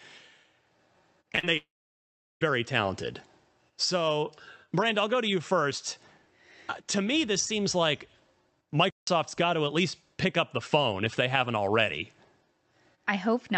And they very talented. So, Brand, I'll go to you first. Uh, to me, this seems like Microsoft's got to at least pick up the phone if they haven't already. I hope